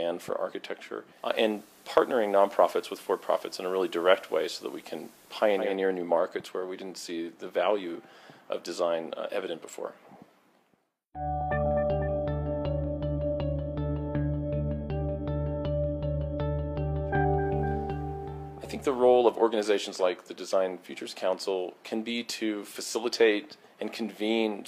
for architecture, uh, and partnering nonprofits with for-profits in a really direct way so that we can pioneer new markets where we didn't see the value of design uh, evident before. I think the role of organizations like the Design Futures Council can be to facilitate and convene